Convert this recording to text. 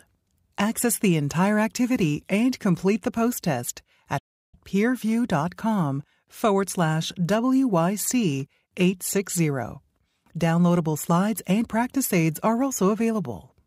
Access the entire activity and complete the post test at peerview.com forward slash WYC 860. Downloadable slides and practice aids are also available.